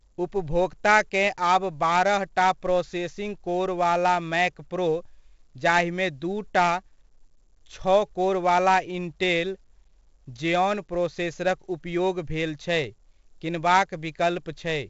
उपभोक्ताकेँ आब बारहटा processing core वाला मैक प्रो, जाहिमे दूटा छओ कोर वाला इंटेल ज़ेऑन प्रोसेसरक उपयोग भेल छै, किनबाक विकल्प छै।